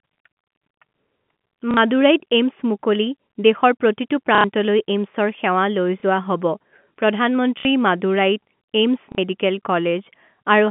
মাডুৰাইত AIIMS মুকলি দেশৰ প্ৰতিটো প্ৰান্তলৈ এইমছৰ সেৱা লৈ যোৱা হ'ব প্ৰধানমন্ত্ৰী মাডুৰাইত এইমছ মেডিকেল কলেজ আৰু